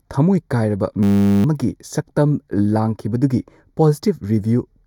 ꯊꯝꯃꯣꯢ ꯀꯥꯢꯔꯕ ꯑꯃꯒꯤ ꯁꯛꯇꯝ ꯂꯥꯡꯈꯤꯕꯗꯨꯒꯤ ꯄꯣꯖꯤꯇꯤꯚ ꯔꯤꯚ꯭ꯌꯨ